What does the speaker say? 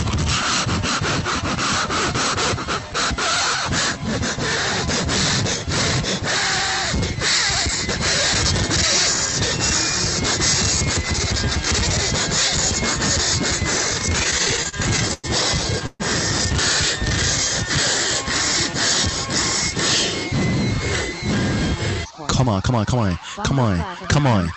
Come on, come on, come on, come on, come on.